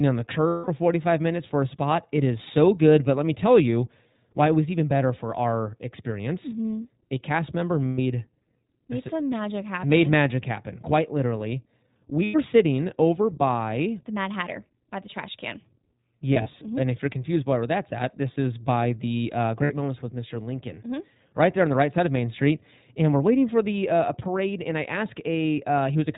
on the curb for 45 minutes for a spot. It is so good. But let me tell you why it was even better for our experience. Mm-hmm. A cast member made made said, some magic happen. Made magic happen, quite literally. We were sitting over by the Mad Hatter by the trash can. Yes. Mm-hmm. And if you're confused by where that's at, this is by the uh, Great Moments with Mr. Lincoln. Mm-hmm right there on the right side of Main Street. And we're waiting for the uh, parade. And I ask a, uh, he was a